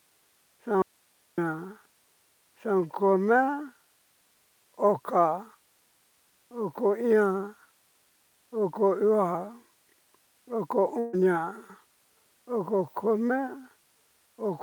xaon onia, xaon komia, oko a, oko iin a, oko uu a, oko oni a, oko komia, oko